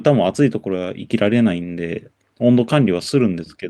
豚も暑いところは生きられないんで、温度管理はするんですけ